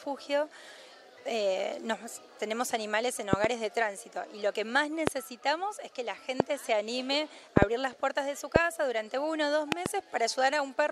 refugio, eh, nos, tenemos animales en hogares de tránsito y lo que más necesitamos es que la gente se anime a abrir las puertas de su casa durante uno o dos meses para ayudar a un perro